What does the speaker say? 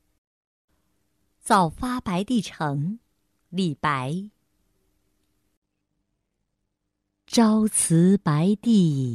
》。《早发白帝城》，李白。朝辞白帝